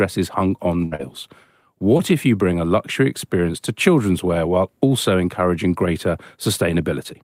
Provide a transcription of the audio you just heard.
dresses hung on rails. What if you bring a luxury experience to children's wear while also encouraging greater sustainability?